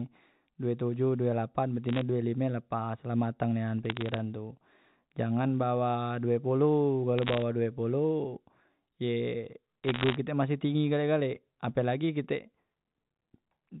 due tojoh due lapan betine due lime la pas la matang nian pikiran tu, jangan bawah due poloh kalu bawah due poloh ye ego kite masih tinggi gale- gale apelagi kite